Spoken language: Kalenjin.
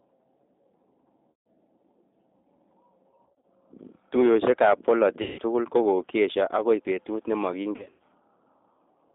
Tuiyoshek ab bolotet tugul kokeesha agoi betut ne makingen